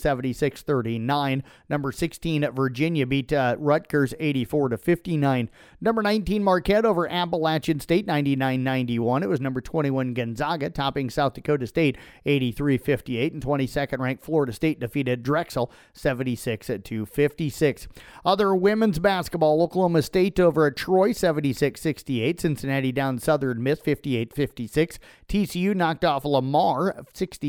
76-39, number 16 Virginia beat uh, Rutgers 84 to 59. Number 19, Marquette over Appalachian State, 99 91. It was number 21, Gonzaga, topping South Dakota State, 83 58. And 22nd ranked Florida State defeated Drexel, 76 at 256. Other women's basketball, Oklahoma State over Troy, 76 68. Cincinnati down Southern Miss, 58 56. TCU knocked off Lamar, 68